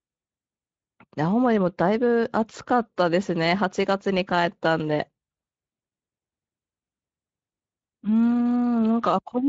で青森もだいぶ暑かったですね。8月に帰ったんで。うーん、なんか、あこん